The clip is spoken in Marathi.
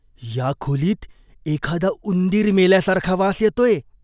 या खोलीत एखादा उंदीर मेल्यासारखा वास येतोय.